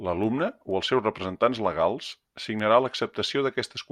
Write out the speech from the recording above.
L'alumne, o els seus representants legals, signarà l'acceptació d'aquestes